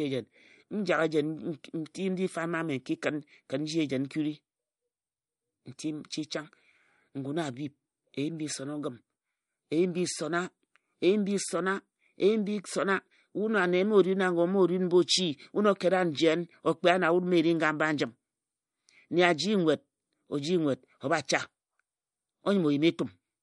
ejen. n jak ejen nti ndi fam mma mme n kiji ejen. kən n kuri nti nti chang. ngun a bhip. eyim bi sona oŋim e yim bi sona. eyim bi sona wun ane mma o ri wun ago mma o ri wun mba ochi o kera wun jen okpek na wut mma e ri nga mba nji?nnea ji nwet o ji nwet obha cha o nyim o yem etum,